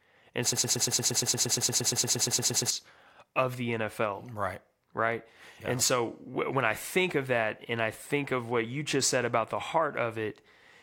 And so of the NFL. Right. Right. Yeah. And so w- when I think of that and I think of what you just said about the heart of it,